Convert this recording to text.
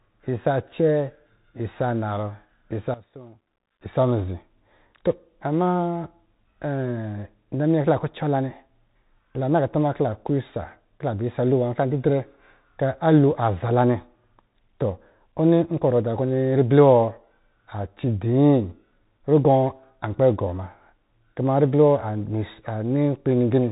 kɔ̄ kpɛlɛ bɛ itsi kɔ̄